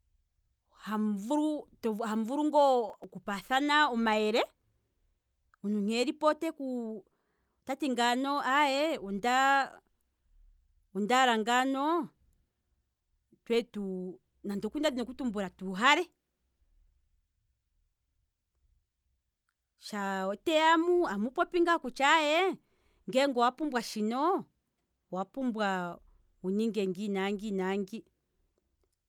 Hamu vulu, to vulu, hamu vulu oku paathana omayele, omuntu he elipo otati ngaano onda ondala ngaano twetu nande nda dhini oku tumbula tweetu uhale, shaa teya mu. tamu popi nga kutya owa pumbwa shino, owa pumbwa wu ninge ngi nangi nangi,